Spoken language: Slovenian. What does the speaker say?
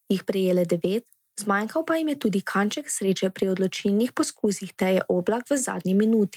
jih prejele devet, zmanjkal pa jim je tudi kanček sreče pri odločilnih poskusih Teje Oblak v zadnji minuti.